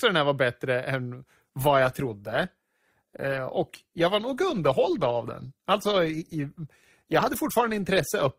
den här var bättre än vad jag trodde. Eh, och jag var nog underhålld av den. Alltså, jag hade fortfarande intresse uppe.